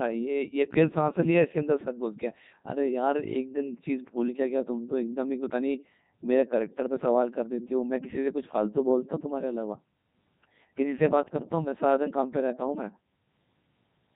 था ये ये फिर सांस लिया इसके अंदर शक घुस गया अरे यार एक दिन चीज भूल क्या गया तुम तो एकदम ही पता नहीं मेरे करेक्टर पे सवाल कर देती हो मैं किसी से कुछ फालतू बोलता हूँ तुम्हारे अलावा किसी से बात करता हूँ मैं सारा दिन काम पे रहता हूँ मैं